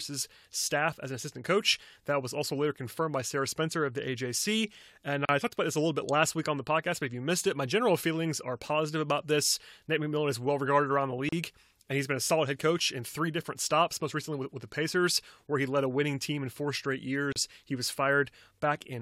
Pierce's staff as an assistant coach. That was also later confirmed by Sarah Spencer of the AJC. And I talked about this a little bit last week on the podcast, but if you missed it, my general feelings are positive about this. Nate McMillan is well regarded around the league. And he's been a solid head coach in three different stops, most recently with, with the Pacers, where he led a winning team in four straight years. He was fired back in